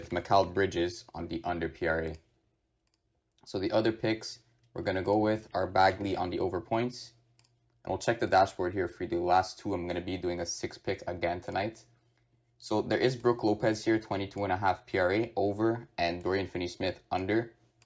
Mikal Bridges on the under PRA. So the other picks we're going to go with our Bagley on the over points. And we'll check the dashboard here for the last two. I'm going to be doing a six pick again tonight. So there is Brook Lopez here, twenty two and a half PRA over, and Dorian Finney-Smith under.